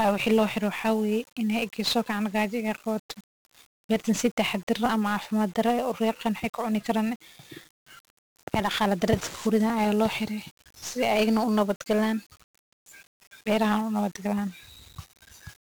Waxa loo xiraa maxaa yeelay marka ay sokacaan oo ka soo baxaan beerta, si taxadar leh beerta ayay u ridi karaan, taasina waa caafimaad darro iyo dhibaato dhaqaale. Dadka ayaa loo xiraa si ayaga u nabadgalaan, beerahana u nabadgalaan.